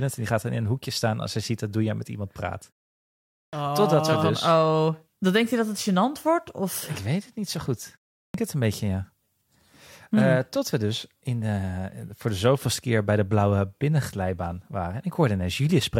En die gaat dan in een hoekje staan als ze ziet dat doe je met iemand praat. Oh. Totdat we dus... Oh, dan denkt hij dat het gênant wordt? Of? Ik weet het niet zo goed. Ik denk het een beetje, ja. Hmm. Eh, tot we dus in, eh, voor de zoveelste keer bij de blauwe binnenglijbaan waren. ik hoorde ineens Julius